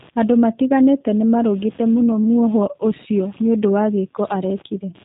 andũ matĩganĩte nimarũngĩte mũno mũhwo ũcĩo nĩũnfũ wa gĩko arekĩre